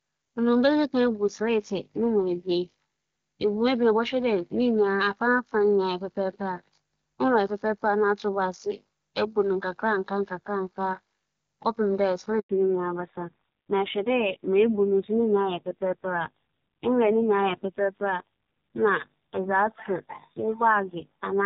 wie a, iboso atar no n'asen na aka ato do, na sɛ eka to do wie a, iboso ne nsa ebien a aka no na edze atoto atar no do ewia nna asan ebu mu ebien. Sɛ ͻyɛ sor atar a nna ewie mbom sɛ atar no so a, ma ohia ara nye dɛ ibobubu mu ara kɛpem ber a ebenya mbrɛ edze to wo "bag" mu a ͻbɛyɛ yie na